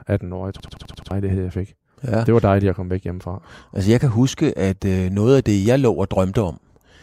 18 år, jeg tror lejlighed, jeg fik. Ja. Det var dejligt at komme væk hjemmefra. Altså jeg kan huske, at øh, noget af det, jeg lå og drømte om,